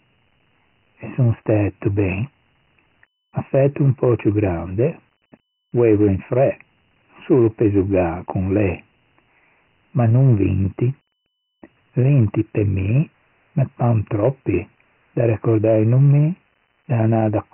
e son stæto ben, ma fæto un pö ciù grande, voeivo un fræ solo pe zugâ con lê ma no vinti. Vinti pe mi me pan tròppi de recordâ i nommi e anâ